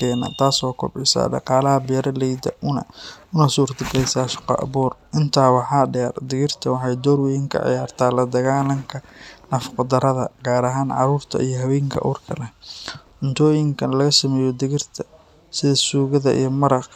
dalkeenna, taas oo kobcisa dhaqaalaha beeraleyda una suurtagelisa shaqo abuur. Intaa waxaa dheer, digirta waxay door weyn ka ciyaartaa la dagaalanka nafaqo-darrada, gaar ahaan carruurta iyo haweenka uurka leh. Cuntooyinka laga sameeyo digirta, sida suugada iyo maraqa,